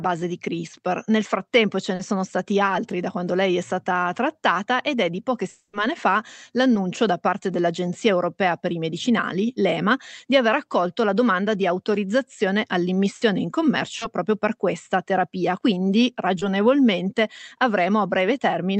base di CRISPR. Nel frattempo ce ne sono stati altri da quando lei è stata trattata ed è di poche settimane fa l'annuncio da parte dell'Agenzia Europea per i Medicinali, l'EMA, di aver accolto la domanda di autorizzazione l'autorizzazione all'immissione in commercio proprio per questa terapia, quindi ragionevolmente avremo a breve termine